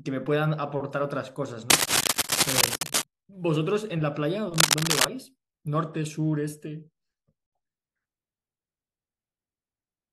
que me puedan aportar otras cosas, ¿no? Eh, ¿vosotros en la playa, dó- dónde vais? ¿Norte, sur, este?